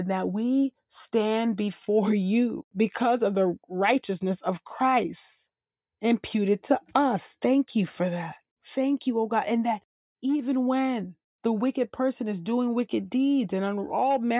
and that we stand before you because of the righteousness of Christ imputed to us. Thank you for that. Thank you, oh God, and that even when the wicked person is doing wicked deeds and all manner